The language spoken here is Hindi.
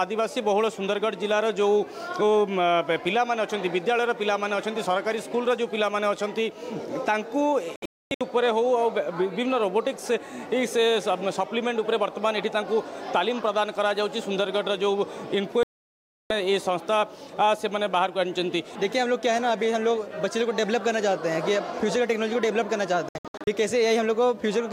आदिवासी बहुत सुंदरगढ़ जिलार जो पिला विद्यालय पिला सरकारी स्कूल जो पाने ए आई उप विभिन्न रोबोटिक्स सप्लीमेंट बर्तमान ये तालीम प्रदान कर सुंदरगढ़ जो इनफोइज से संस्था से बाहर को आखिए हम लोग क्या है ना अभी हम लोग बच्चे को डेवलप करना चाहते हैं कि फ्यूचर टेक्नोलॉजी को डेवलप करना चाहते हैं कि कैसे ए हम लोग को फ्यूचर को